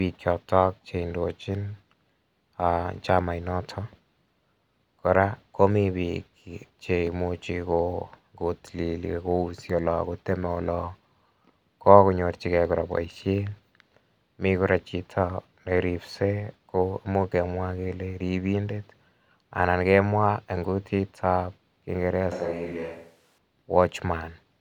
biik chotok che indochin chamainotok. Kora komi biik cheimuchi kotilili ak kouse olo ak koteme olo. Kagonyorchige kora boisiet. Mi kora chito neripse komuch kemwa kele ripindet anan kemwa en kutitab kingeresa kele watchman